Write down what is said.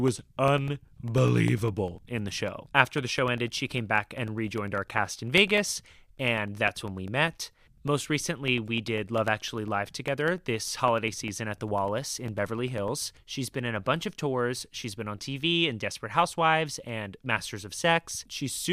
was unbelievable in the show. After the show ended, she came back and rejoined our cast in Vegas and that's when we met. Most recently, we did Love Actually Live together this holiday season at the Wallis in Beverly Hills. She's been in a bunch of tours. She's been on TV in Desperate Housewives and Masters of Sex. She's super